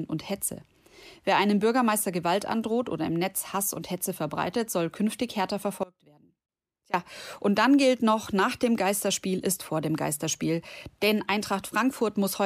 und Hetze Wer einem Bürgermeister Gewalt androht oder im Netz Hass und Hetze verbreitet, soll künftig härter verfolgt Tja, und dann gilt noch, nach dem Geisterspiel ist vor dem Geisterspiel. Denn Eintracht Frankfurt muss